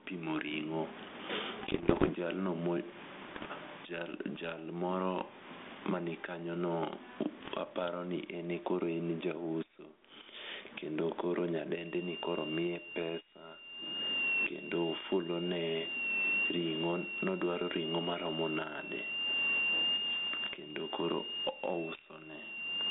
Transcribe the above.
pimo ring'o, kendo jal moro mani kanyono, aparo ni en e koro en jauso, kendo koro nyadendini koro miye pesa kendo fulone ring'o, nodwaro ring'o maromo nade, kendo koro ousone.